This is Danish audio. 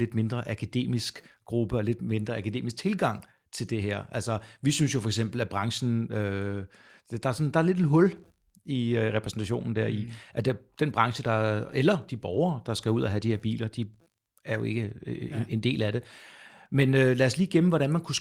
lidt mindre akademisk gruppe og lidt mindre akademisk tilgang til det her. Altså, vi synes jo for eksempel, at branchen, øh, der, er sådan, der er lidt et hul i øh, repræsentationen der i, mm. at der, den branche, der eller de borgere, der skal ud og have de her biler, de er jo ikke øh, ja. en, en del af det. Men øh, lad os lige gemme, hvordan man kunne